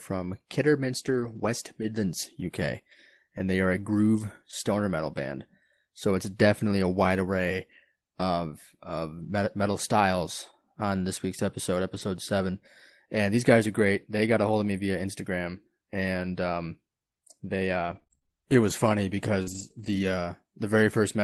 from Kidderminster, West Midlands, UK. And they are a groove stoner metal band. So it's definitely a wide array of, of metal styles on this week's episode, episode seven. And these guys are great. They got a hold of me via Instagram and um, they uh it was funny because the uh the very first